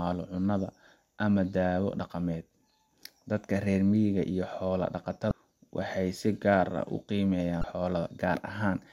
cunnada ama dawo dhaqameed. Dadka reer miyiga iyo xoolo dhaqatadu waxay si gaar ah u qiimeeyaan xoolaha, gaar ahaan